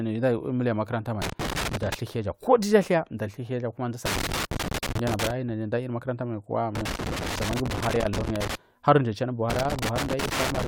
thuw haijja ko duja a thai ma mji asi dalai, ko zaman gu buhari nama mji anu naja nda milai makuranta